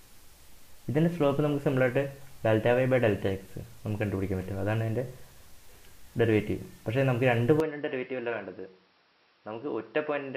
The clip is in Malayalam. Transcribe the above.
ഇതിൻ്റെ സ്ലോപ്പ് നമുക്ക് സിമ്പിളായിട്ട് delta Y by delta X നമുക്ക് കണ്ടുപിടിക്കാൻ പറ്റും അതാണ് അതിൻ്റെ ഡെറിവേറ്റീവ് പക്ഷേ നമുക്ക് രണ്ട് പോയിൻറ്റിൻ്റെ ഡെറിവേറ്റീവ് അല്ല വേണ്ടത് നമുക്ക് ഒറ്റ പോയിൻറ്റിൻ്റെ